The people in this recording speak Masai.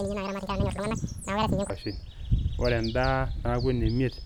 ninyee naa keramaat nkeera neenyoor ltung'anak naa keera sii ninye nguashen. Ore ndaa naaku neeimiet